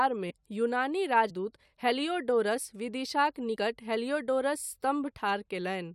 दरबारमे यूनानी राजदूत हेलियोडोरस विदिशाक निकट हेलियोडोरस स्तम्भ ठाढ़ कयलनि।